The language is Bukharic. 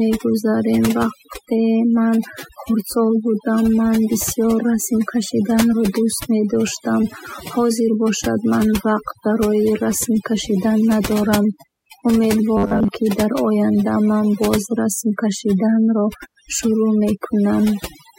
гузаред вакте ман хурдсол будам ман бисёр расм кашиданро дуст медоштам, ҳозир бошад ман вакт барои расм каши надорам. Умедворам ки дар оянда ман боз расм кашиданро шуру мекунам.